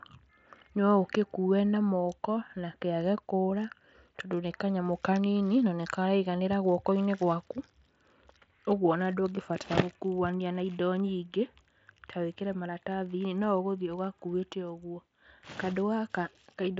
noũgĩkue na moko, na kĩage kũra, tondũ nĩ kanyamũ kanini, na nĩkaraiganĩra guoko-inĩ gwaku, ũguo on ndũngĩbatara gũkuania na indo nyingĩ, ta wĩkĩre maratathi-inĩ, no ũgũthiĩ ũgakuĩte ũguo, kando gaka, kaindo